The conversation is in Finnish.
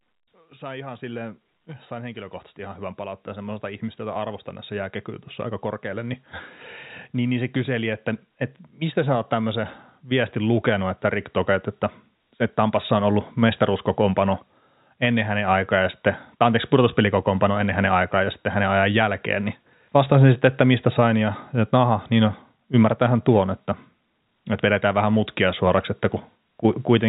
sain ihan silleen, sain henkilökohtaisesti ihan hyvän palautteen semmoista ihmistä, jota arvostan näissä jääkekyytössä aika korkealle, niin, niin, niin se kyseli, että, että mistä sä oot tämmöisen viestin lukenut, että Rick Toket, että, että Tampassa on ollut mestaruuskokoonpano – ennen hänen aikaa ja sitten, tai anteeksi, pudotuspelikokoonpano ennen hänen aikaa ja sitten hänen ajan jälkeen, niin vastasin sitten, että mistä sain ja että aha, niin no, ymmärtäähän tuon, että, että vedetään vähän mutkia suoraksi, että kun